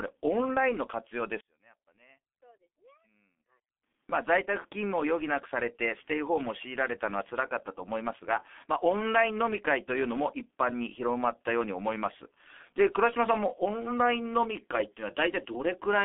れオンラインの活用ですよね、やっぱね。そうですね。うん。まあ、在宅勤務を余儀なくされて、ステイホームを強いられたのは辛かったと思いますが、まあ、オンライン飲み会というのも一般に広まったように思います。で、倉島さんもオンライン飲み会っていうのは大体どれくら